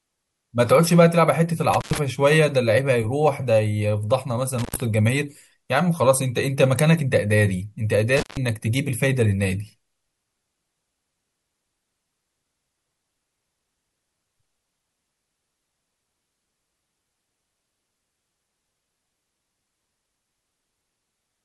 ما تقعدش بقى تلعب على حته العاطفه شويه ده اللعيب هيروح ده يفضحنا مثلا الجماهير يا عم خلاص انت انت مكانك انت اداري انت اداري انك تجيب الفايده للنادي